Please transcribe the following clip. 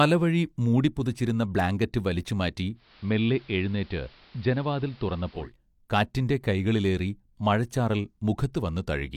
തലവഴി മൂടിപ്പുതച്ചിരുന്ന ബ്ലാങ്കറ്റ് വലിച്ചുമാറ്റി മെല്ലെ എഴുന്നേറ്റ് ജനവാതിൽ തുറന്നപ്പോൾ കാറ്റിന്റെ കൈകളിലേറി മഴച്ചാറൽ മുഖത്തുവന്നു തഴുകി